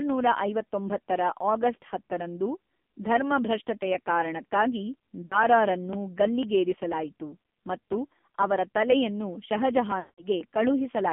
ಆರುನೂರ ಐವತೊಂಬತ್ತರ ಆಗಸ್ಟ್ ಹತ್ತರಂದು ಧರ್ಮಭ್ರಷ್ಟತೆಯ ಕಾರಣಕ್ಕಾಗಿ ದಾರಾರನ್ನು ಗಲ್ಲಿಗೇರಿಸಲಾಯಿತು ಮತ್ತು ಅವರ ತಲೆಯನ್ನು ಷಹಜಹಾನನಿಗೆ ಕಳುಹಿಸಲಾಯಿತು.